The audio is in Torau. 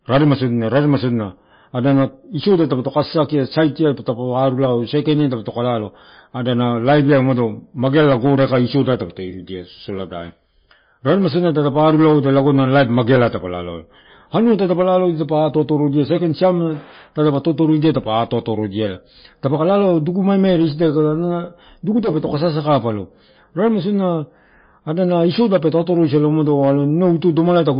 raremai sodina, raremai sodina, adana isoda dapa kato asaki, saitia pato ko arulalau saikaina tara katokalado adana laipia umado mageala da gore aika, sogoladai raremaisodina tada aru lala eda, laip mageai dapa lalaoela, anua tadi pa laolao edipa to atorodia, saikain siam dapa ato atorodia dapaka lalau dudumaimare isida, adana dududa peto ko sasaka palo, raremaisodina da isoda peto atoroisala umado nau ito domalai tagu